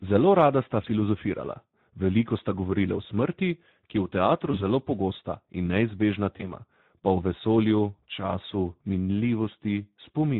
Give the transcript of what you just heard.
Zelo rada sta filozofirala, veliko sta govorila o smrti, ki je v teatru zelo pogosta in neizbežna tema, pa o vesolju, času, minljivosti, spominu.